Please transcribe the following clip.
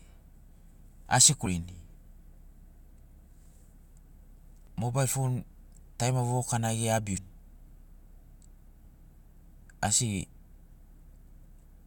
asikurin mobail fon tarima vovokana ge abiusian asi